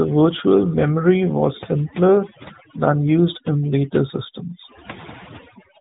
virtual memory was simpler than used in later systems.